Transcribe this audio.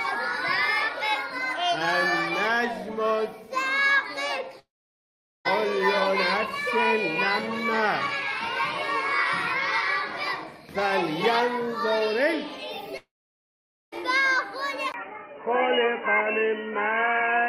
وما النجم الساقط كل نفس لما فلينظر الإنسان خلق خلق من ماء